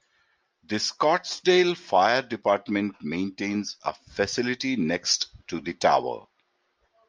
The Scottsdale Fire Department maintains a facility next to the tower.